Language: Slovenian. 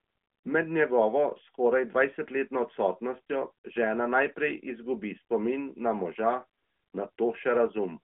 Med njegovo skoraj dvajsetletno odsotnostjo žena najprej izgubi spomin na moža, nato še razum.